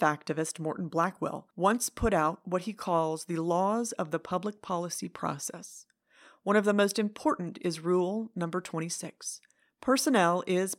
activist Morton Blackwell once put out what he calls the laws of the public policy process. One of the most important is rule number 26 personnel is